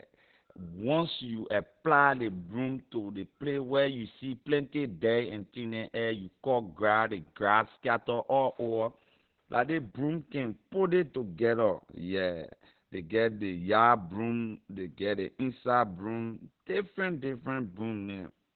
once you apply ley broom to ley play where you see plenty dirt and thing neh air you cut grass ley grass scatter all over la ley broom can put ley together yeah ley get ley yard broom ley get ley inside broom different different broom neh